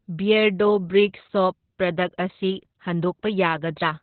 Beardo brick shop product ꯑꯁꯤ ꯍꯟꯗꯣꯛꯄ ꯌꯥꯒꯗ꯭ꯔꯥ?